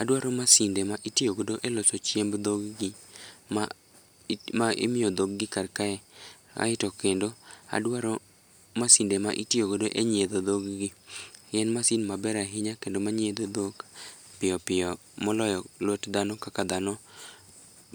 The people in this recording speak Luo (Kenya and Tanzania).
Adwaro masinde ma itiyogodo e loso chiemb dhoggi ma imiyo dhoggi karkae, aeto kendo adwaro masinde ma itiyogodo e nyiedho dhoggi. En masin maber ahinya kendo manyiedho dhok piyopiyo moloyo lwet dhano kaka dhano